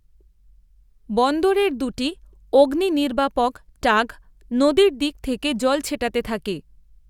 বন্দরের দুটি অগ্নি নির্বাপক, টাগ, নদীর দিক থেকে জল ছেটাতে থাকে